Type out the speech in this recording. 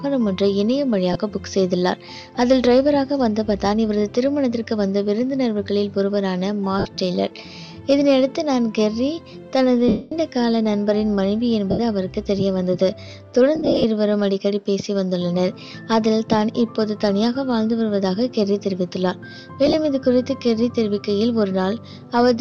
வாகனம் ஒன்றை இணைய வழியாக புக் செய்துள்ளார் அதில் டிரைவராக வந்த இவரது திருமணத்திற்கு வந்த விருந்தினர்களில் ஒருவரான மார்க் டெய்லர் இதனையடுத்து நான் கெர்ரி தனது நீண்ட கால நண்பரின் மனைவி என்பது அவருக்கு தெரிய வந்தது தொடர்ந்து இருவரும் அடிக்கடி பேசி வந்துள்ளனர் அதில் தான் இப்போது தனியாக வாழ்ந்து வருவதாக கெர்ரி தெரிவித்துள்ளார் மேலும் இது குறித்து கெர்ரி தெரிவிக்கையில் ஒரு நாள் அவர்